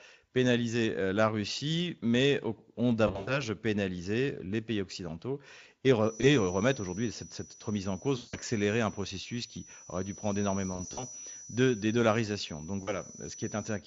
pénalisé euh, la Russie, mais ont davantage pénalisé les pays occidentaux et, euh, remettent aujourd'hui cette, remise en cause, accéléré un processus qui aurait dû prendre énormément de temps de dédollarisation. Donc voilà, ce qui est inquiétant,